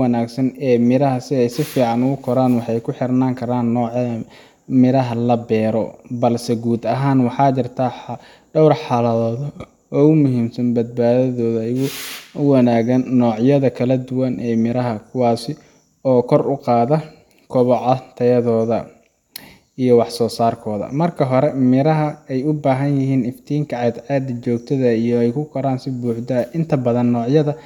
wanaagsan ee midhaha si ay si fiican u koraan waxay ku xirnaan karaan nooca midhaha la beero, balse guud ahaan waxaa jira dhowr xaaladood oo muhiim ah oo badankooda ay wadaagaan noocyada kala duwan ee miraha, kuwaasoo kor u qaada kobocooda, tayadooda, iyo waxsoosaarkooda. Marka hore, miraha waxay u baahan yihiin iftiin cadceed oo joogto ah si ay u koraan si buuxda. Inta badan noocyada